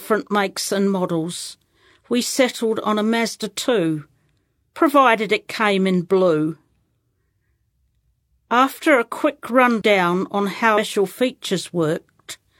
different makes and models, we settled on a Mazda 2, provided it came in blue. After a quick rundown on how special features worked,